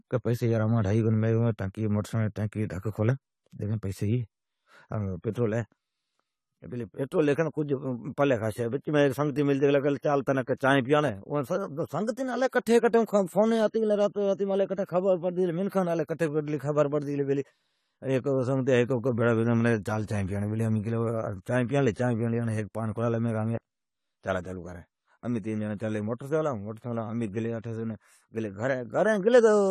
بیلی پئسی اماٹ ھی کونی۔ موٹرسائیکلا جی ڈک کھولین ڈیکھین مئین پیسی ھی، پٹرول ہے، ڈیکھین مئین پترول پلی ہے۔ بچما سنگتیاڑین گڈجلی کی چال تنین چانھ پیاڑین، منکھان، سنگتین الی کٹھیس کٹھیس خبر پڑلی الی کٹھی کٹھی فونین آلین، چانھ پیلی ،پان کھڑالی امین گلی گھرین۔ گھرین جائون تو